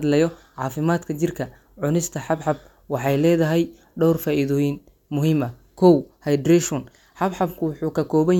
hadlayo caafimaadka jirka, cunista xabxab waxay leedahay dhowr faa’iidooyin muhiim ah: kow; Hydration – Xabxabku wuxuu ka kooban